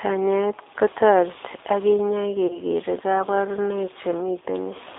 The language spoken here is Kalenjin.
Kanyaet kotoreti akinyai kegeree kabarunoik chemitei eng